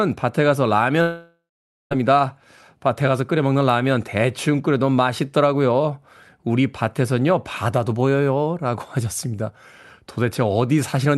밭에 가서 라면을 한답니다. 밭에 가서 끓여 먹는 라면 대충 끓여도 맛있더라고요. 우리 밭에서는요 바다도 보여요. 라고 하셨습니다. 도대체 어디 사시는데